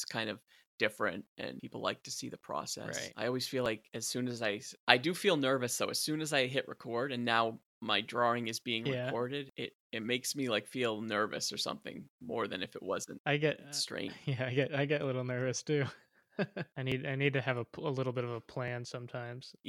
kind of different and people like to see the process. Right. I always feel like as soon as I, I do feel nervous though, as soon as I hit record and now my drawing is being yeah. recorded, it it makes me like feel nervous or something more than if it wasn't. I get uh, strained. Yeah, I get I get a little nervous too. I need I need to have a, a little bit of a plan sometimes.